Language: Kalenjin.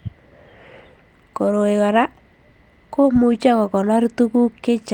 koroi kora komuche kokonor tukuk chechang